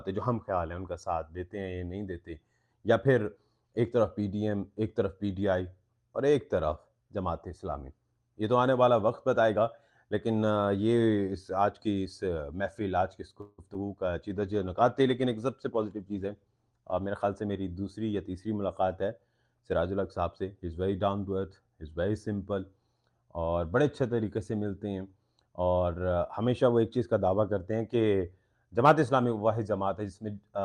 जो हम ख्याल हैं उनका साथ देते हैं या नहीं देते या फिर एक तरफ पी डी एम एक तरफ पी टी आई और एक तरफ जमात इस्लामी ये तो आने वाला वक्त बताएगा लेकिन ये इस आज की इस महफिल आज की इस गुफ्तु का चीदा जो नुकात थे लेकिन एक सबसे पॉजिटिव चीज़ है और मेरे ख्याल से मेरी दूसरी या तीसरी मुलाकात है सिराजुल साहब से is very down to earth is very simple और बड़े अच्छे तरीके से मिलते हैं और हमेशा वो एक चीज़ का दावा करते हैं कि जमात इस्लामी वाहि जमात है जिसमें